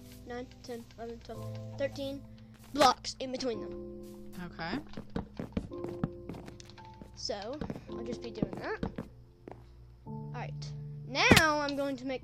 9, 10, 11, 12, 13 blocks in between them. Okay. So, I'll just be doing that. Alright. Now, I'm going to make